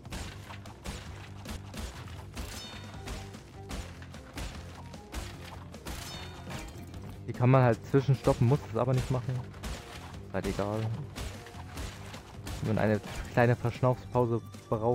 Hier kann man halt zwischenstoppen, muss es aber nicht machen. Ist halt egal. Wenn man eine kleine Verschnaufspause braucht,